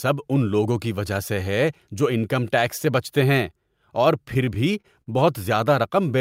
سب ان لوگوں کی وجہ سے ہے جو انکم ٹیکس سے بچتے ہیں اور پھر بھی بہت زیادہ رقم